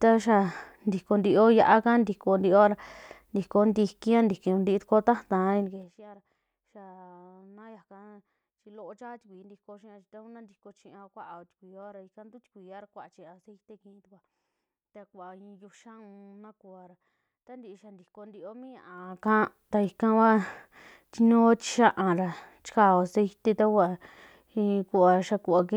ta xa ntiko ntioo ya'a ka, ntiko ntioara ntiko ntikia, ntiko ntii tuko ta'ta keje xia raa na yaka chi loo chaa tikui ntiko xia, chi ta kuu naa ntiko chiña kuaao tikuia ra ika ntuu tikuia ra kuaa chiña aceite kii tukus, ta kuvaa ii vixa'a un ta kuara ta ntii xaa ntikontioo mi ñaaka ta. ika vaa chinuo tixiaa raa chikao cete ta kuaa, i'i kuva xaa